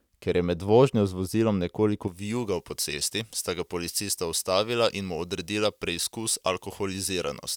Ker je med vožnjo z vozilom nekoliko vijugal po cesti, sta ga policista ustavila in mu odredila preizkus alkoholiziranosti.